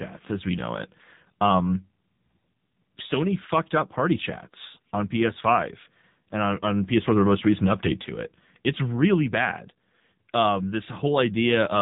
chats as we know it. Um, Sony fucked up party chats on PS5 and on, on PS4 their most recent update to it. It's really bad. Um, this whole idea